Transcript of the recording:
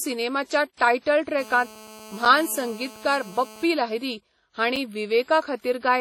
सिनेमाच्या टायटल ट्रॅकांत म्हान संगीतकार बप्पी लाहिरी हांणी विवेका खातीर